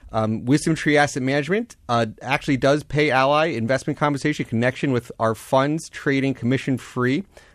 Um, Wisdom Tree Asset Management uh, actually does pay Ally investment compensation connection with our funds trading commission free